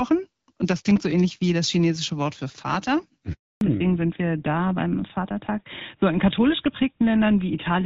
Und das klingt so ähnlich wie das chinesische Wort für Vater. Und deswegen sind wir da beim Vatertag. So, in katholisch geprägten Ländern wie Italien